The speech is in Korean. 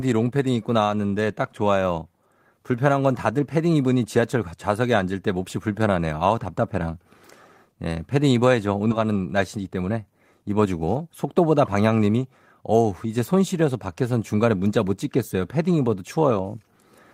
롱패딩 입고 나왔는데 딱 좋아요. 불편한 건 다들 패딩 입으니 지하철 좌석에 앉을 때 몹시 불편하네요. 아우 답답해랑. 예, 패딩 입어야죠. 오늘은 내려가는 날씨이기 때문에 입어주고 속도보다 방향님이 어우 이제 손 시려서 밖에선 중간에 문자 못 찍겠어요. 패딩 입어도 추워요.